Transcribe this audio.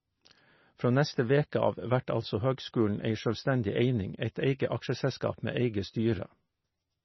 Frå neste veke av vert altså høgskulen ei sjølvstendig eining, eit eige aksjeselskap med eige styre.